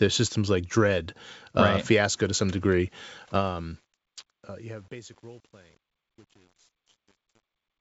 there's systems like Dread, uh, right. Fiasco to some degree. Um, uh, you have basic role playing, which is which is a good sort of